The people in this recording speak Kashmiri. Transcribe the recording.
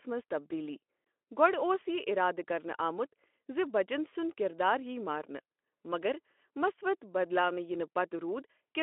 منٛز تبدیٖلی، گۄڈٕ اوس یہِ اِرادٕ کرنہٕ آمُت زِ بَچن سُنٛد کِراد یِیہِ مارنہٕ، مگر، مسودٕ بدلاونہٕ یِنہٕ پتہٕ روٗد